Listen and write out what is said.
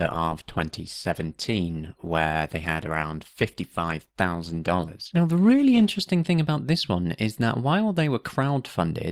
of 2017, where they had around $55,000. Now, the really interesting thing about this one is that while they were crowdfunded